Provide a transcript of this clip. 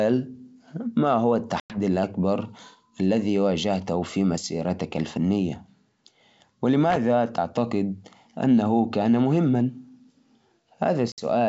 في الكرة وحياتك الشخصية؟ وهل تشوف أن تضحية بالحياة الشخصية تستاهل كل الإنجازات التي حققتها؟ أسأل ذا السؤال